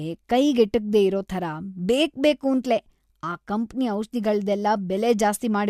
ಕೈಗ್‌ ಎಟುಕ್ದೇ ಇರೋ ಥರ ಬೇಕ್ಬೇಕೂಂತ್ಲೇ ಆ ಕಂಪ್ನಿ ಔಷ್ಧಿಗಳ್ದೆಲ್ಲ ಬೆಲೆ ಜಾಸ್ತಿ